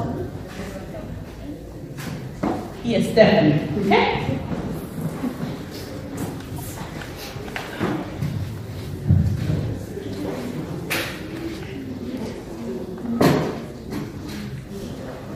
y Stephanie. ¿Okay?